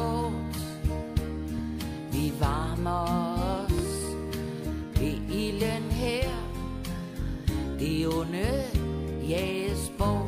kort. Vi varmer os ved ilden her, det onde jages